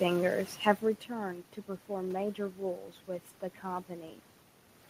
singers have returned to perform major roles with the company.